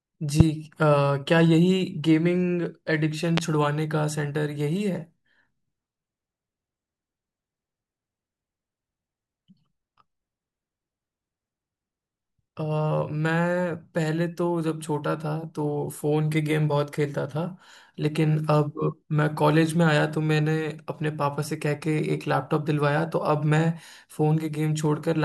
जी अ, क्या यही गेमिंग एडिक्शन छुड़वाने का सेंटर यही है अ, मैं पहले तो जब छोटा था तो फ़ोन के गेम बहुत खेलता था लेकिन अब मैं कॉलेज में आया तो मैंने अपने पापा से कह के एक लैपटॉप दिलवाया तो अब मैं फ़ोन के गेम छोड़कर